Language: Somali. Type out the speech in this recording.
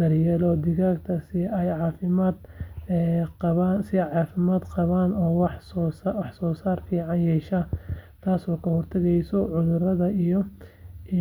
digagta si ay ucafimad ee qawaan oo wahsosar ficaan yeshaan, taas oo kahirtageyso cudurada iyo